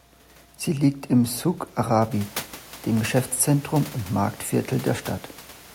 Sie liegt im "Suq Arabi", dem Geschäftszentrum und Marktviertel der Stadt.